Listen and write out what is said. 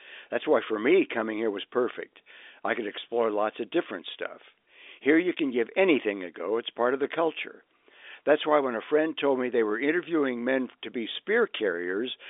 That's why for me, coming here was perfect. I could explore lots of different stuff. Here you can give anything a go, it's part of the culture. That's why when a friend told me they were interviewing men to be spear carriers